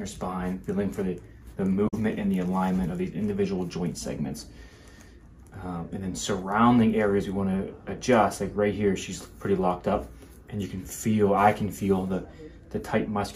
her spine, feeling for the the movement and the alignment of these individual joint segments. Um, and then surrounding areas we want to adjust, like right here, she's pretty locked up, and you can feel, I can feel the, the tight